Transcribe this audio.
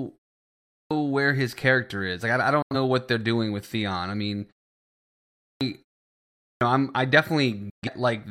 know where his character is. Like I, I don't know what they're doing with Theon. I mean, I know I'm I definitely get like